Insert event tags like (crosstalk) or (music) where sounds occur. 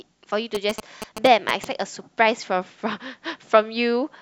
for you to just damn I expect a surprise from from (noise) from you